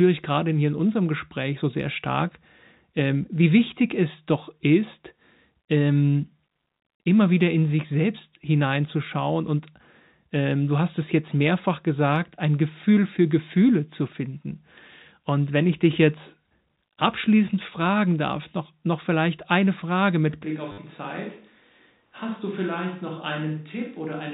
ich gerade hier in unserem Gespräch so sehr stark, ähm, wie wichtig es doch ist, ähm, immer wieder in sich selbst hineinzuschauen und ähm, du hast es jetzt mehrfach gesagt, ein Gefühl für Gefühle zu finden. Und wenn ich dich jetzt abschließend fragen darf, noch, noch vielleicht eine Frage mit Blick auf die Zeit, Hast du vielleicht noch einen Tipp oder einen